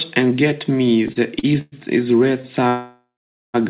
and get me The East Is Red saga.